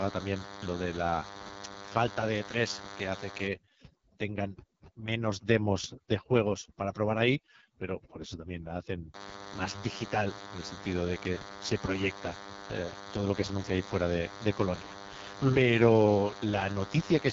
también lo de la falta de e tres que hace que tengan menos demos de juegos para probar ahí, pero por eso también la hacen más digital en el sentido de que se proyecta eh, todo lo que se anuncia ahí fuera de, Colonia. Pero la noticia que